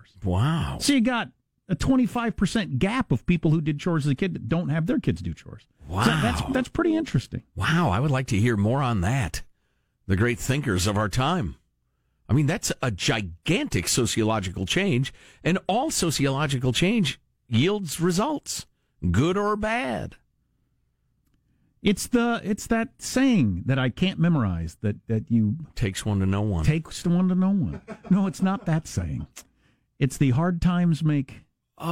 Wow. So you got a 25% gap of people who did chores as a kid that don't have their kids do chores. Wow. So that's, that's pretty interesting. Wow. I would like to hear more on that. The great thinkers of our time. I mean, that's a gigantic sociological change, and all sociological change yields results, good or bad. It's the it's that saying that I can't memorize that that you takes one to know one. Takes one to know one. No, it's not that saying. It's the hard times make